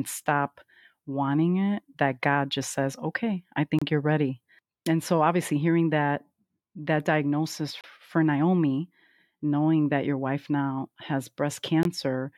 and stop wanting it that God just says, okay, I think you're ready. And so, obviously, hearing that that diagnosis for Naomi, knowing that your wife now has breast cancer,